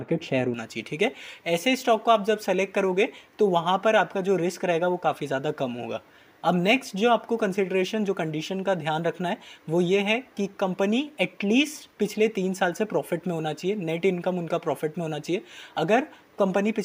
market share होना चाहिए ठीक है ऐसे स्टॉक को आप जब सेलेक्ट करोगे तो वहाँ पर आपका जो रिस्क रहेगा वो काफ़ी ज़्यादा कम होगा अब नेक्स्ट जो आपको कंसिडरेशन जो कंडीशन का ध्यान रखना है वो ये है कि कंपनी एटलीस्ट पिछले तीन साल से प्रॉफिट में होना चाहिए नेट इनकम उनका प्रॉफिट में होना चाहिए अगर कंपनी